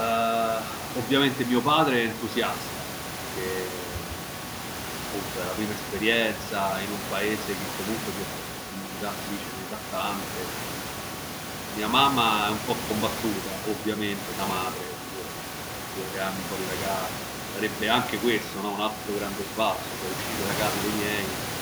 Uh, ovviamente mio padre è entusiasta perché appunto è la prima esperienza in un paese che comunque di opportunità dice ne dà tante. Mia mamma è un po' combattuta, ovviamente, da madre, figurati, due anni fuori da casa. Sarebbe anche questo no? un altro grande passo, cioè uscire da casa dei miei